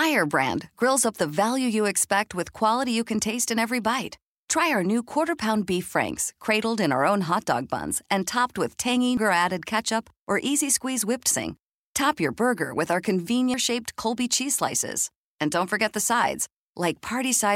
Meijer brand grills up the value you expect with quality you can taste in every bite. Try our new quarter pound beef franks, cradled in our own hot dog buns and topped with tangy, sugar added ketchup or easy squeeze whipped dressing. Top your burger with our convenient shaped Colby cheese slices. And don't forget the sides, like party size